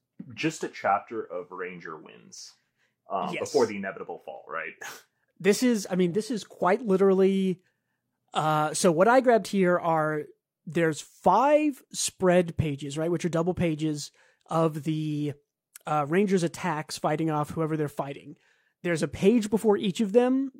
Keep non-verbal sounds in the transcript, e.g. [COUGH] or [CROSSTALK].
just a chapter of Ranger wins um, yes. before the inevitable fall, right? [LAUGHS] this is I mean this is quite literally uh so what I grabbed here are there's five spread pages, right, which are double pages of the uh, Rangers attacks fighting off whoever they're fighting. There's a page before each of them